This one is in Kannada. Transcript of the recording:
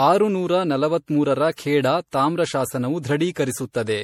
ಆರುನೂರ ನಲವತ್ಮೂರರ ಖೇಡಾ ತಾಮ್ರ ಶಾಸನವು ದೃಢೀಕರಿಸುತ್ತದೆ.